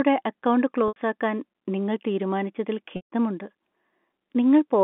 Account ക്ലോസാക്കാന്‍ നിങ്ങൾ തീരുമാനിച്ചതിൽ ഖേദമുണ്ട്. നിങ്ങൾ